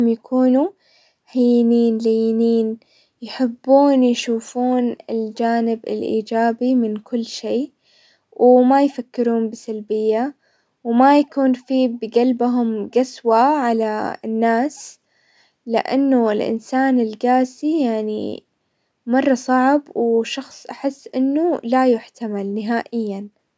يكونوا هينين، لينين، يحبون يشوفون الجانب الايجابي من كل شي وما يفكرون بسلبية، وما يكون في بقلبهم قسوة على الناس، لانه الانسان القاسي يعني مرة صعب وشخص احس انه لا يحتمل نهائيا.